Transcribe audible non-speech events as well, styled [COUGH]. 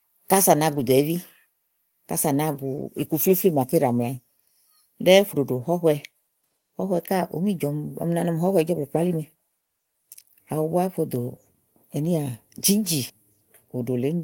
kása à nàáa gu dùúɛví, kása à nàáa gu iku flíflí màké ɖàa mlawɛ ɖɛ́ɛ́ fò ɖòɖò hɔ̀huɛ hɔ̀huɛ kàá ùú mi jɔ̀ɔmi ɔmi na nɔ ni hɔ̀huɛ ɛ̀ɛ́ jɔ blù kpálíme awu búá fò dò [HESITATION] jìínjì òɖò lèe kínì